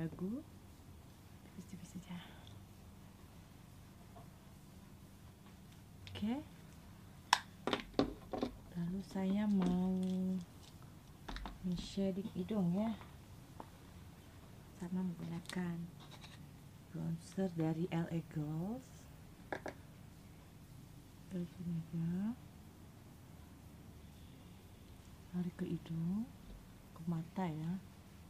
dagu tipis-tipis saja oke okay. lalu saya mau shading hidung ya sama menggunakan bronzer dari LA Girls terus ini aja lari ke hidung ke mata ya